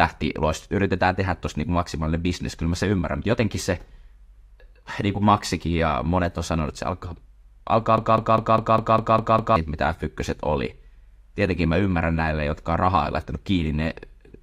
tähti loist, yritetään tehdä tuossa niin maksimaalinen bisnes, kyllä mä se ymmärrän, mutta jotenkin se, niin kuin Maksikin ja monet on sanonut, että se alkaa, alkaa siitä, mitä f oli. Tietenkin mä ymmärrän näille, jotka on rahaa laittanut kiinni, ne,